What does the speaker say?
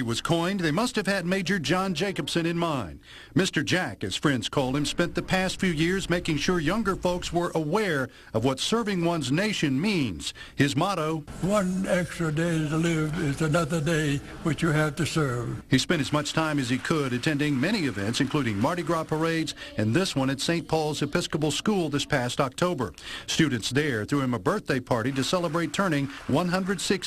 was coined, they must have had Major John Jacobson in mind. Mr. Jack, as friends called him, spent the past few years making sure younger folks were aware of what serving one's nation means. His motto, One extra day to live is another day which you have to serve. He spent as much time as he could attending many events, including Mardi Gras parades and this one at St. Paul's Episcopal School this past October. Students there threw him a birthday party to celebrate turning 106